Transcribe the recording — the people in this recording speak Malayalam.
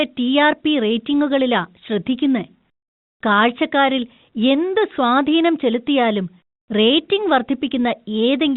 ടി.ആർ.പി.റേറ്റിംഗുകളിലാ ശ്രദ്ധിക്കുന്നെ. കാഴ്ചക്കാരിൽ എന്തു സ്വാധീനം ചെലുത്തിയാലും റേറ്റിംഗ് വർദ്ധിപ്പിക്കുന്ന ഏതെങ്കിലും